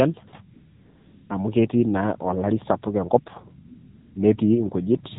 , amu ketii naa olari sapuk enkop , netii inkujit,